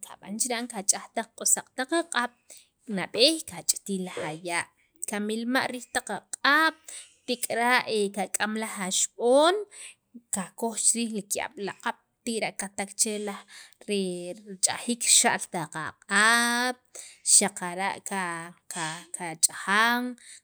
kab'an chiran qach'aj taq q'osaq taq aq'ab' nab'eey qach'iyij taq laj aya' kamilmaj riij taq aq'ab' tek'ara' kak'am laj axib'on qakoj chi riij li ki'ab' aq'ab' tira' katak che laj rich'ajiik, xa'ltaq aq'ab' xaqara' qach'ajan